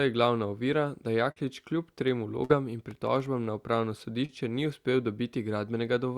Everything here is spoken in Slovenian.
glavna ovira, da Jaklič kljub trem vlogam in pritožbam na upravno sodišče ni uspel dobiti gradbenega